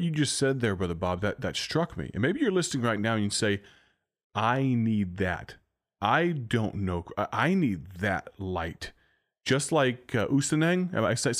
you just said there, Brother Bob, that, that struck me. And maybe you're listening right now and you say, I need that. I don't know. I need that light. Just like uh, Usaneng, am I saying